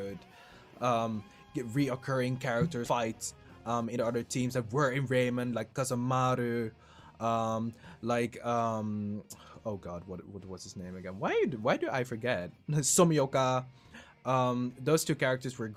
good um reoccurring characters fight um, in other teams that were in Raimon, like Kazemaru, um, like um, oh god, what what was his name again? Why why do I forget? Someoka. Um, those two characters were